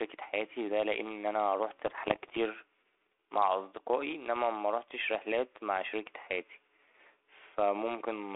شريكة حياتي ده لأن أنا روحت رحلات كتير مع أصدقائي إنما مروحتش رحلات مع شريكة حياتي فا ممكن